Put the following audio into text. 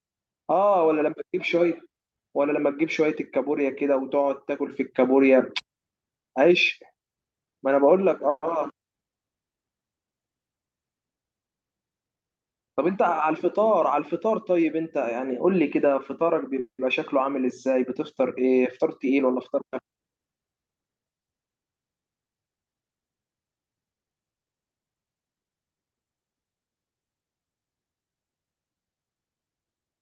اه ولا لما تجيب شوية ولا لما تجيب شوية الكابوريا كده وتقعد تاكل في الكابوريا عيش ما انا بقول لك اه طب انت على الفطار على الفطار طيب انت يعني قول لي كده فطارك بيبقى شكله عامل ازاي بتفطر ايه فطار تقيل ولا فطار خفيف؟